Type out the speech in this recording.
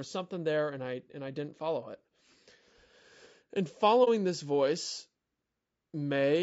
was something there and I and I didn't follow it. And following this voice may